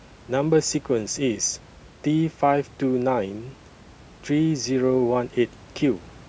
Number sequence IS T five two nine three Zero one eight Q